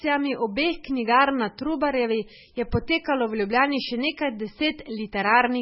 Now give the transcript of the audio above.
akcijami obeh knjigarn na Trubarjevi je potekalo v Ljubljani še nekaj deset literarnih